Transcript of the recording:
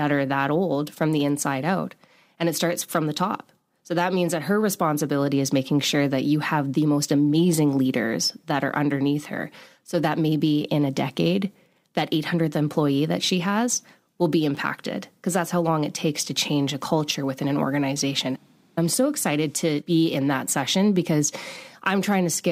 that are that old from the inside out? And it starts from the top. So that means that her responsibility is making sure that you have the most amazing leaders that are underneath her. So that maybe in a decade, that 800th employee that she has will be impacted because that's how long it takes to change a culture within an organization. I'm so excited to be in that session because I'm trying to